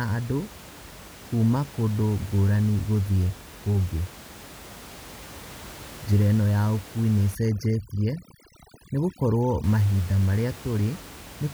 andũ kuma kũndũ ngũrani gũthiĩ kũngĩ. Njĩra ĩno ya ũkui nĩĩcenjetie nĩgũkorwo mahinda marĩa tũrĩ